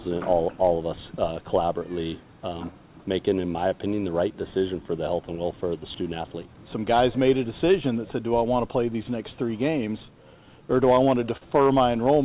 all all of us uh, collaboratively um, making, in my opinion, the right decision for the health and welfare of the student athlete. Some guys made a decision that said, do I want to play these next three games or do I want to defer my enrollment